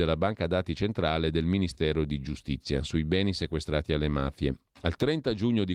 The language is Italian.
della Banca Dati Centrale del Ministero di Giustizia sui beni sequestrati alle mafie. Al 30 giugno di